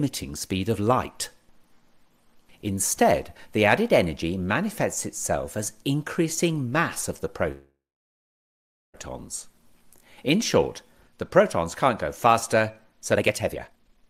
limiting speed of light. Instead, the added energy manifests itself as increasing mass of the protons. In short, the protons can't go faster, so they get heavier.